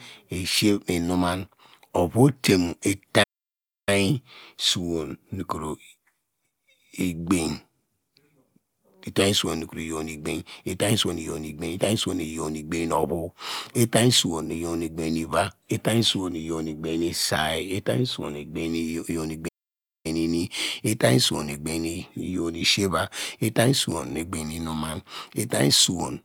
inuman ovu ote mu itany suwon nu kro egbany, itany suwon nu kro iyow nu egbany nu ovu itany suwon nukro iyow nu egbany nu ivi, itany suwon nu kro iyow nu egbany nu sioy, itany suwon nu kro iyow nu egbany nu ini, itany suwon nukro iyow nu egbany nu suwon nukro iyow nu egbany nu, itany suwon nukro iyow nu egbany visa, itan suwon nukro iyowo nuko egbany nu siyeva itanyj suwon nukro egbany nu inuman, itany suwon